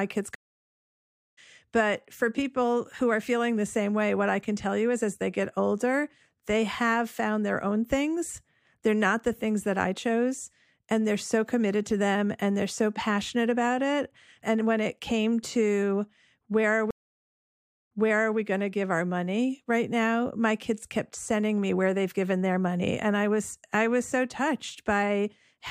kids But for people who are feeling the same way, what I can tell you is as they get older, they have found their own things. They're not the things that I chose and they're so committed to them and they're so passionate about it. And when it came to where are we going to give our money right now? My kids kept sending me where they've given their money and I was I was so touched by